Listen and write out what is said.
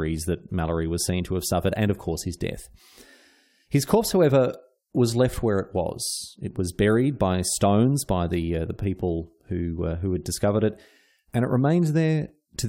that Mallory was seen to have suffered and, of course, his death. His corpse, however, was left where it was. It was buried by stones by the uh, the people who uh, who had discovered it, and it remains there to